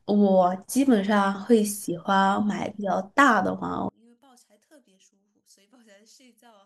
我基本上会喜欢买比较大的玩偶，因为抱起来特别舒服，所以抱起来睡觉的